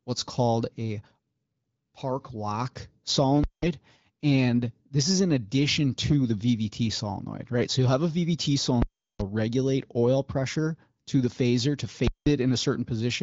what's called a park lock solenoid. And this is in addition to the VVT solenoid, right? So you'll have a VVT solenoid that'll regulate oil pressure to the phaser to phase it in a certain position.